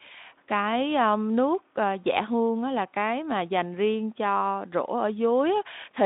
cái um, nước uh, dạ hương đó là cái mà dành riêng cho rửa ở dưới á,